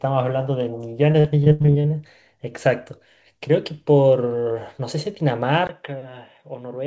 estamos hablando de millones, millones, millones. Exacto. Creo que por, no sé si Dinamarca o Noruega,